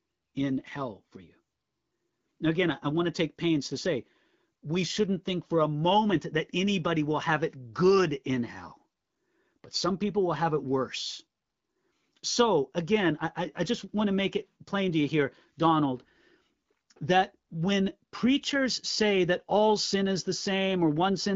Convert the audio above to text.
in hell for you. Now, again, I want to take pains to say we shouldn't think for a moment that anybody will have it good in hell, but some people will have it worse. So again, I, I just want to make it plain to you here, Donald, that when preachers say that all sin is the same or one sin's